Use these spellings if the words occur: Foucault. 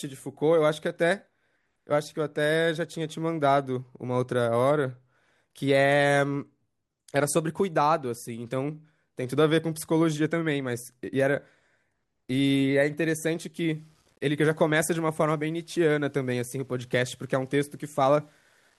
de Foucault, eu acho que até, eu acho que eu até já tinha te mandado uma outra hora, que é, era sobre cuidado, assim, então tem tudo a ver com psicologia também, mas, e era, e é interessante que ele que já começa de uma forma bem nietzschiana também, assim, o podcast, porque é um texto que fala